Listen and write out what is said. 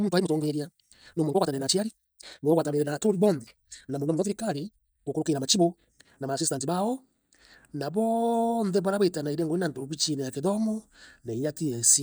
muntu ai mutongeria, no mwanka ugwatanire na aciari. noogwatanire na aturi boonthe na munomuno thirikari, gukurukira machibu, na maassistant baao, na boonthe baria baitanairia ngugi na antu ba obichi ya kithomo, na inya TSC